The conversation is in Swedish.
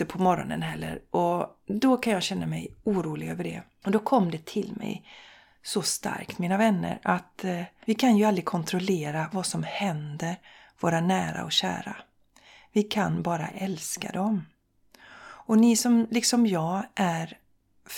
på morgonen heller. Och då kan jag känna mig orolig över det. Och då kom det till mig så starkt, mina vänner, att eh, vi kan ju aldrig kontrollera vad som händer våra nära och kära. Vi kan bara älska dem. Och ni som liksom jag är